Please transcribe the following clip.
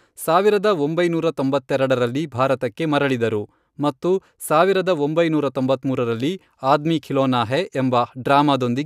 ಸಾವಿರದ ಒಂಬೈನೂರ ತೊಂಬತ್ತೆರೆಡರಲ್ಲಿ ಭಾರತಕ್ಕೆ ಮರಳಿದರು ಮತ್ತು ಸಾವಿರದ ಒಂಬೈನೂರ ತೊಂಬತ್ಮೂರರಲ್ಲಿ, ಆದ್ಮಿ ಖಿಲೋನಾ ಹೈ, ಎಂಬ ಡ್ರಾಮಾದೊಂದಿಗೆ